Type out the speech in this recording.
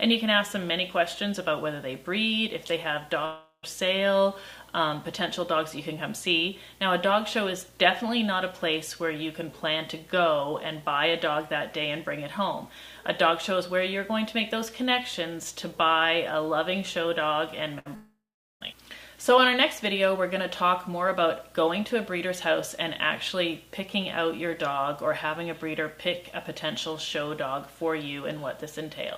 and you can ask them many questions about whether they breed if they have dogs sale um, potential dogs you can come see now a dog show is definitely not a place where you can plan to go and buy a dog that day and bring it home a dog show is where you're going to make those connections to buy a loving show dog and member so on our next video, we're gonna talk more about going to a breeder's house and actually picking out your dog or having a breeder pick a potential show dog for you and what this entails.